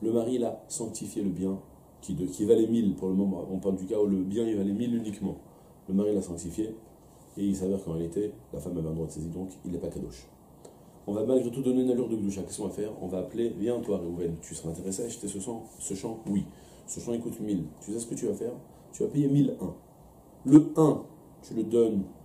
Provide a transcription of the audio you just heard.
Le mari, l'a sanctifié le bien qui, valait 1000 pour le moment. On parle du cas où le bien, il valait 1000 uniquement. Le mari l'a sanctifié et il s'avère qu'en réalité, la femme avait un droit de saisie, donc il n'est pas kadosh on va malgré tout donner une allure de gloucha. Qu'est-ce qu'on va faire On va appeler, viens toi Réouven, tu seras intéressé à acheter ce champ Ce champ Oui. Ce champ il coûte 1000. Tu sais ce que tu vas faire Tu vas payer 1001. Le 1, tu le donnes